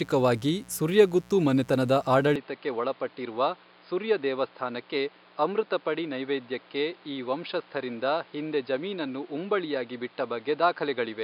ಅನುವಂಶಿಕವಾಗಿ ಸುರ್ಯಗುತ್ತು ಮನೆತನದ ಆಡಳಿತಕ್ಕೆ ಒಳಪಟ್ಟಿರುವ ಸುರ್ಯ ದೇವಸ್ಥಾನಕ್ಕೆ ಅಮೃತಪಡಿ ನೈವೇದ್ಯಕ್ಕೆ ಈ ವಂಶಸ್ಥರಿಂದ ಹಿಂದೆ ಜಮೀನನ್ನು ಉಂಬಳಿಯಾಗಿ ಬಿಟ್ಟ ಬಗ್ಗೆ ದಾಖಲೆಗಳಿವೆ.